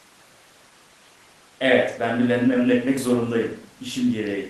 Evet, ben birilerini memnun etmek zorundayım. İşim gereği.